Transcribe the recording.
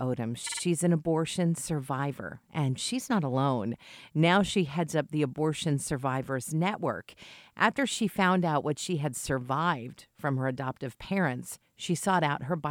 Ohden. She's an abortion survivor, and she's not alone. Now she heads up the Abortion Survivors Network. After she found out what she had survived from her adoptive parents, she sought out her